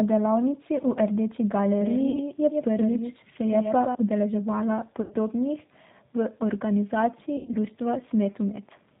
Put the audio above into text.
delavnici v Rdeči galeriji je prvič, se je pa udeleževala podobnih v organizaciji društva Smetumet.